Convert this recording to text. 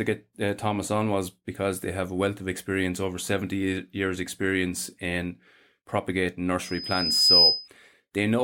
to get uh, Thomas on was because they have a wealth of experience, over 70 years' experience in propagating nursery plants. So they know